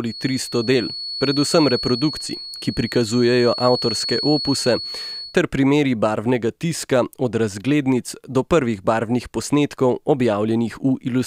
tristo del, predvsem reprodukcij, ki prikazujejo avtorske opuse, ter primeri barvnega tiska od razglednic do prvih barvnih posnetkov, objavljenih v